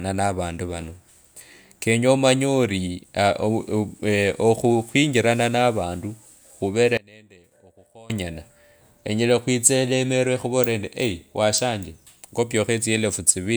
na vandu vano kenye omanye ori aa avu uuueee khunjilana na vandu khuvele nende okhukhonyana enyela khwitsa elemewe ekhovorire tsivili